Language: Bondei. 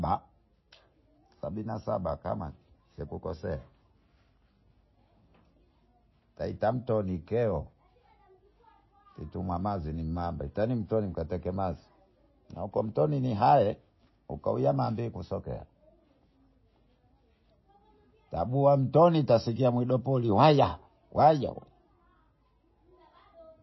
sabini na saba kama sikukosaa taitamtoni keo itumwamaze imbaye twaite mtoni mkatekemaze nahukomtoni ni haye ukawiamandiku usogea tabuamtoni utasikia mwidopori wayawayo